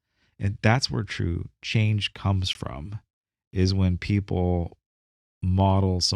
and that's where true change comes from is when people model